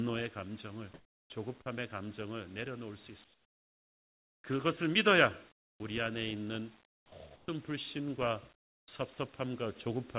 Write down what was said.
분노의 감정을, 조급함의 감정을 내려놓을 수 있습니다. 그것을 믿어야 우리 안에 있는 모든 불신과 섭섭함과 조급함이